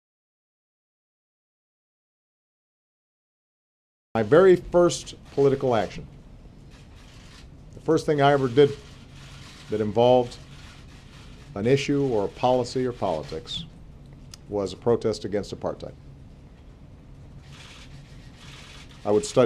My very first political action, the first thing I ever did that involved an issue or a policy or politics, was a protest against apartheid. I would study